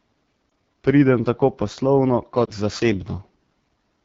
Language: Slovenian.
Pridem tako poslovno kot zasebno.